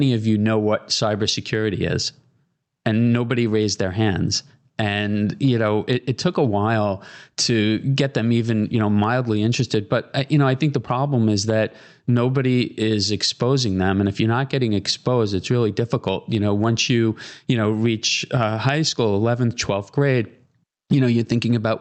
of you know what cybersecurity is and nobody raised their hands and you know it, it took a while to get them even you know mildly interested but uh, you know i think the problem is that nobody is exposing them and if you're not getting exposed it's really difficult you know once you you know reach uh, high school 11th 12th grade you know you're thinking about